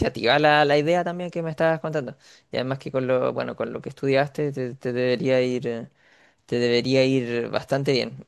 iniciativa la, la idea también que me estabas contando. Y además que con lo, bueno, con lo que estudiaste te, te debería ir, eh, te debería ir bastante bien.